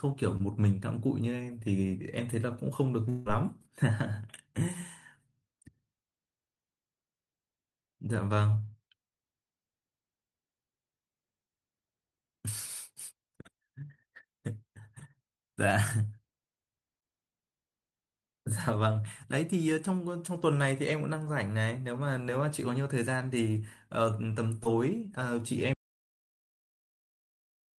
không kiểu một mình cặm cụi như em thì em thấy là cũng không được lắm. Dạ vâng. Dạ. Dạ vâng. Đấy thì ờ, trong ờ, trong tuần này thì em cũng đang rảnh này. Nếu mà nếu mà chị có nhiều thời gian thì ờ, tầm tối ờ, chị em